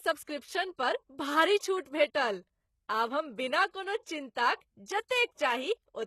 Subscription पर भारी छूट भेटल। आब हम बिना कोनो चिन्ताक जतेक चाही